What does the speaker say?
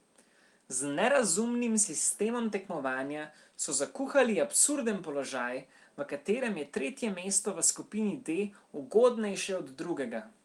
Z nerazumnim sistemom tekmovanja so zakuhali absurden položaj, v katerem je tretje mesto v skupini D ugodnejše od drugega.